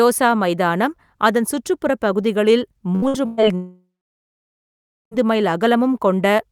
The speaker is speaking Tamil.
தோசா மைதானம் அதன் சுற்றுப்புறப் பகுதிகளில் மூன்று மைல் ஐந்து மைல் அகலமும் கொண்ட